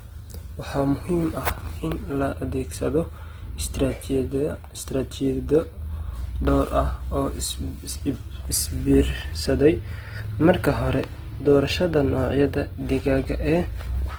waxaa muhiim ah in la adeegsado istaraatijiyado dhowr ah oo isbiirsaday. Marka hore, doorashada noocyada digaagga ee